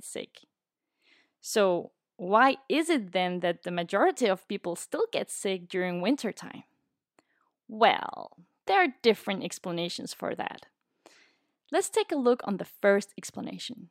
sick. So, why is it then that the majority of people still get sick during wintertime? Well, there are different explanations for that. Let's take a look on the first explanation.